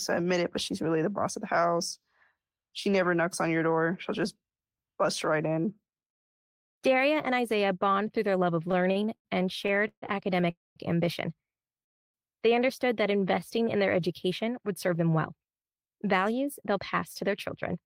to admit it, but she's really the boss of the house. She never knocks on your door. She'll just bust right in. Daria and Isaiah bond through their love of learning and shared academic ambition. They understood that investing in their education would serve them well. Values they'll pass to their children.